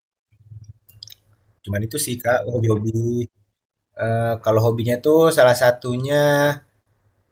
Cuman itu sih Kak, hobi-hobi. Eh, kalau hobinya tuh salah satunya